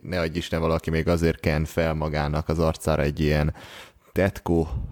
ne adj is ne valaki még azért ken fel magának az arcára egy ilyen tetkó